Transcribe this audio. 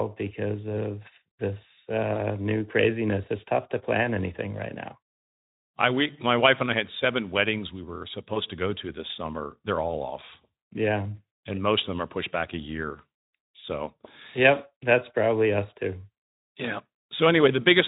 because of this uh, new craziness. It's tough to plan anything right now. I we my wife and I had seven weddings we were supposed to go to this summer. They're all off. Yeah. And most of them are pushed back a year. So Yep, that's probably us too. Yeah. So anyway, the biggest